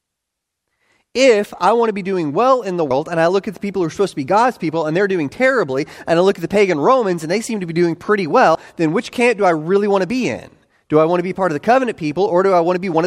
If I want to be doing well in the world, and I look at the people who are supposed to be God's people, and they're doing terribly, and I look at the pagan Romans, and they seem to be doing pretty well, then which camp do I really want to be in? Do I want to be part of the covenant people, or do I want to be one of